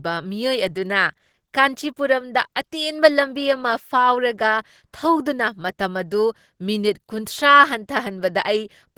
ꯃꯤꯑꯣꯏ ꯑꯗꯨꯅ ꯀꯥꯟꯆꯤꯄꯨꯔꯝꯗ ꯑꯇꯦꯟꯕ ꯂꯝꯕꯤ ꯑꯃ ꯐꯥꯎꯔꯒ ꯊꯧꯗꯨꯅ ꯃꯇꯝ ꯑꯗꯨ ꯃꯤꯅꯤꯠ ꯀꯨꯟꯊ꯭ꯔꯥ ꯍꯟꯊꯍꯟꯕꯗ ꯑꯩ